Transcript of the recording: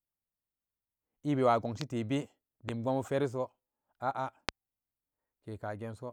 ebewa gongshi tebe dim gonbu feeriso a'a ke kagenso